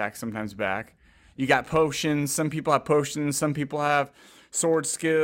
sometimes back. You got potions. Some people have potions. Some people have sword